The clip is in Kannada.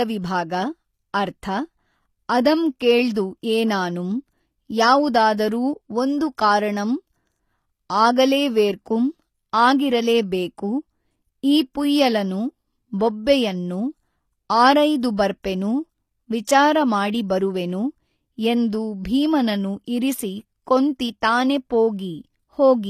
ಪದವಿಭಾಗ ಅರ್ಥ ಅದಂ ಕೇಳ್ದು ಏನಾನುಮ್ ಯಾವುದಾದರೂ ಒಂದು ಕಾರಣಂ ಆಗಲೆವೇೞ್ಕುಂ ಆಗಿರಲೇಬೇಕು ಈ ಪುಯ್ಯಲನು ಬೊಬ್ಬೆಯನ್ನು ಆರಯ್ದು ಬರ್ಪೆನು ವಿಚಾರಮಾಡಿ ಬರುವೆನು ಎಂದು ಭೀಮನನು ಇರಿಸಿ ಕೊಂತಿ ತಾನೆ ಪೋಗಿ ಹೋಗಿ